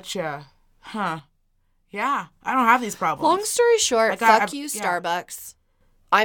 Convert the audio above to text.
gotcha, huh? Yeah, I don't have these problems. Long story short, fuck I, you, yeah. Starbucks. I